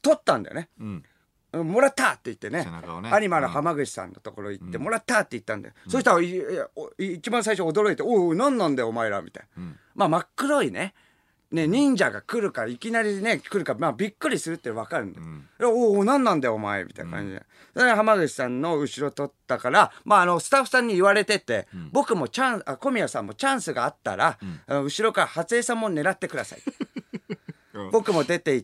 取ったんだよね。うんもらったって言ってね、ね、アニマル浜口さんのところ行って、うん、もらったって言ったんだうん、そしたら一番最初驚いて「おい何なんだよお前ら」みたいな、うん、まあ真っ黒いねね忍者が来るからいきなりね来るかまあ、びっくりするって分かるんで「おお何なんだよお前」みたいな感じで、うん、浜口さんの後ろ取ったから、まあ、あのスタッフさんに言われてて、僕もチャンあ小宮さんもチャンスがあったら、後ろから初江さんも狙ってください。僕も出て行